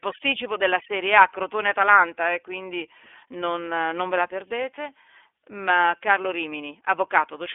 posticipo della Serie A Crotone-Atalanta, eh, quindi non, non ve la perdete. Ma Carlo Rimini, avvocato,